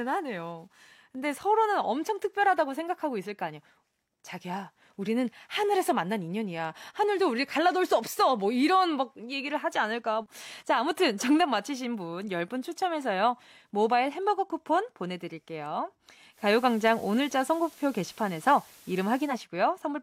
하네요. 근데 서로는 엄청 특별하다고 생각하고 있을 거 아니에요. 자기야, 우리는 하늘에서 만난 인연이야. 하늘도 우리를 갈라놓을 수 없어. 뭐 이런 막 얘기를 하지 않을까. 자, 아무튼 정답 맞히신 분 10분 추첨해서요. 모바일 햄버거 쿠폰 보내드릴게요. 가요광장 오늘자 선곡표 게시판에서 이름 확인하시고요. 선물방에